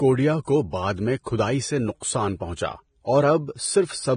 کوڈیا کو بعد میں کھدائی سے نقصان پہنچا، اور اب صرف سب